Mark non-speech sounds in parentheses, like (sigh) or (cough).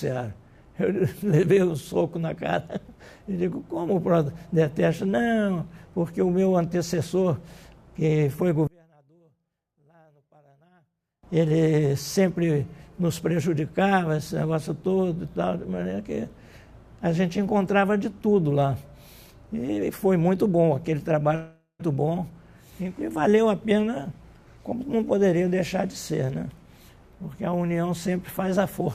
Eu (laughs) levei um soco na cara e digo, como detesto? Não, porque o meu antecessor, que foi governador lá no Paraná, ele sempre nos prejudicava, esse negócio todo e tal, de maneira que a gente encontrava de tudo lá. E foi muito bom, aquele trabalho muito bom. E valeu a pena, como não poderia deixar de ser, né? porque a união sempre faz a força.